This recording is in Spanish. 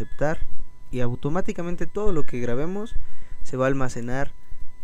aceptar y automáticamente todo lo que grabemos se va a almacenar